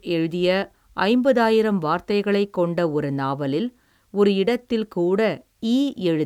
எழுதிய, ஐம்பது ஆயிரம் வார்த்தைகளைக் கொண்ட ஒரு நாவலில், ஒரு இடத்தில் கூட ஈ